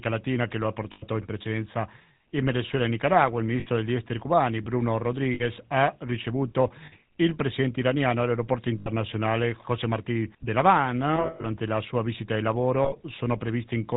Latina che lo ha portato in precedenza in Venezuela e Nicaragua. Il ministro degli esteri cubani, Bruno Rodriguez, ha ricevuto il presidente iraniano all'aeroporto internazionale José Martí de La Habana. Durante la sua visita di lavoro sono previsti